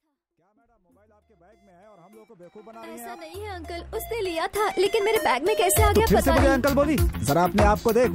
था क्या madam mobile आपके बैग में है और हम लोगों को बेवकूफ बना रही हैं ऐसा नहीं है अंकल उसने लिया था लेकिन मेरे बैग में कैसे आ तो गया पता नहीं अंकल बोली जरा अपने आप को देख